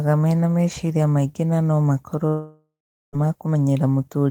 mena meciria maingĩ na no makorwo ma kũmenyera mũtũũrĩre